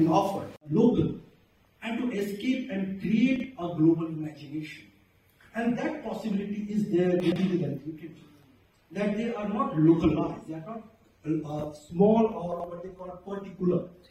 been offered, local, and to escape and create a global imagination. And that possibility is there within the Gandhi literature, that they are not localized, they are not uh, small or what they call particular,